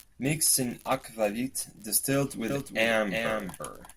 makes an akvavit distilled with amber.